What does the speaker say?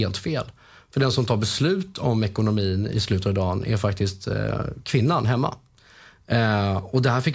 helt fel. För den som tar beslut om ekonomin i slutet av dagen är faktiskt eh, kvinnan hemma. Eh, och det här fick